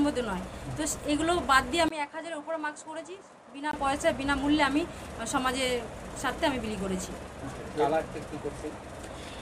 মধ্যে নয় তো এগুলো বাদ দিয়ে আমি এক হাজারের উপরে মার্কস করেছি বিনা পয়সা বিনা মূল্যে আমি সমাজের স্বার্থে আমি বিলি করেছি